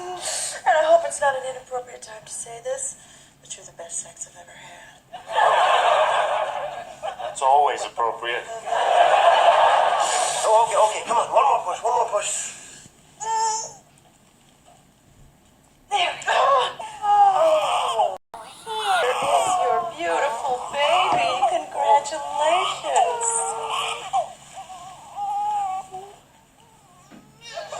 And I hope it's not an inappropriate time to say this, but you're the best sex I've ever had. That's always appropriate. oh, okay, okay, come on, one more push, one more push. There go. Oh, here is your beautiful baby. Congratulations.